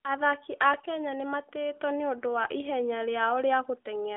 Athaki a Kenya nĩ matĩĩtwo nĩ ũndũ wa ihenya rĩao rĩa gũteng'era.